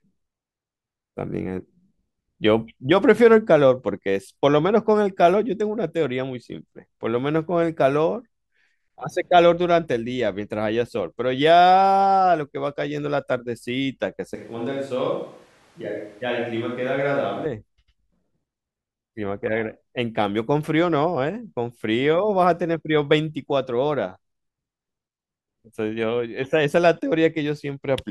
También es... Yo, yo prefiero el calor porque es, por lo menos con el calor, yo tengo una teoría muy simple. Por lo menos con el calor, hace calor durante el día mientras haya sol. Pero ya lo que va cayendo la tardecita, que se esconde el sol, ya el, ya el clima queda agradable. clima queda gra- En cambio, con frío no, ¿eh? Con frío vas a tener frío 24 horas. Entonces, yo, esa, esa es la teoría que yo siempre